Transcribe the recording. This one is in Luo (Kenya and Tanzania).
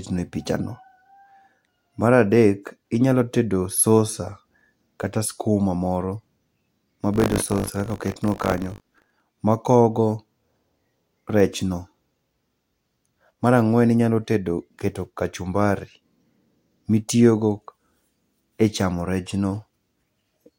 e pichano. Mar adek, inyalo tedo sauce kata sukuma moro mabedo sauce koketnwa kanyo ma wakowo go rechno. Mar ang'wen inyalo tedo keto kachumbari mitiyogo e chamo rechno.